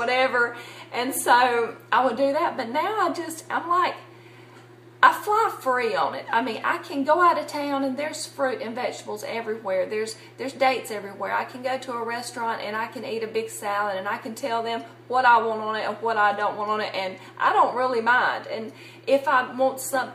whatever. And so I would do that, but now I just, I'm like, I fly free on it. I mean, I can go out of town and there's fruit and vegetables everywhere. There's there's dates everywhere. I can go to a restaurant and I can eat a big salad and I can tell them what I want on it and what I don't want on it and I don't really mind. And if I want something,